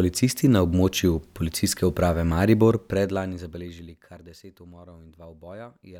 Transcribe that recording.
policisti na območju Policijske uprave Maribor predlani zabeležili kar deset umorov in dva uboja, je